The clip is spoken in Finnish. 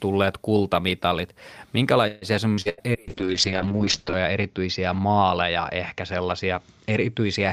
tulleet kultamitalit. Minkälaisia semmoisia erityisiä muistoja, erityisiä maaleja, ehkä sellaisia erityisiä